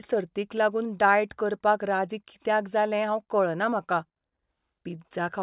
सर्तीक लागून डायट करपाक राजी कित्याक जालें हांव कळना म्हाका. पिझ्झा